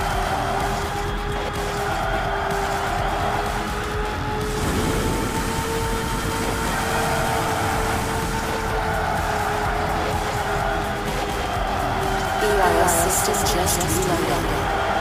Gyro system just reloaded.